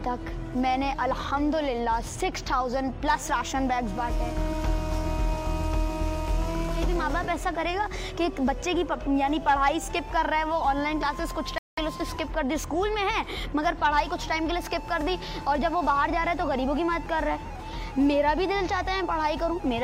तक मैंने अल्हम्दुलिल्लाह 6000 प्लस राशन बैग्स बांटे यदि माँ बाप ऐसा करेगा कि एक बच्चे की यानी पढ़ाई स्किप कर रहा है वो ऑनलाइन क्लासेस कुछ लिए उसने स्किप कर दी स्कूल में है मगर पढ़ाई कुछ टाइम के लिए स्किप कर दी और जब वो बाहर जा रहा है तो गरीबों की मदद कर रहा है मेरा भी दिल चाहता है मैं पढ़ाई करूँ मेरा